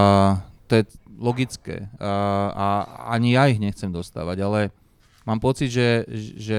uh, to je logické uh, a ani ja ich nechcem dostávať, ale mám pocit, že,